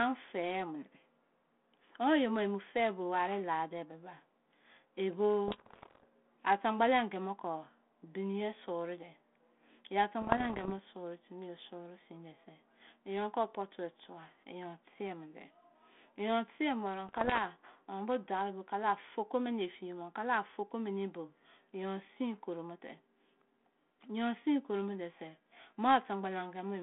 daun fee munu onye mo emo fe bo warila de buba e bo atamgbalange mo ken beni o suru de yeatangbalange me suru timi suru sin de se yo kon potu o tua yo tiemo de yo tie mo weri kala on bo dari bo kala foko mini efiyeme pka. a foko mini bo yo sin koromo te yo sin koro mo desen mo atamgbslange me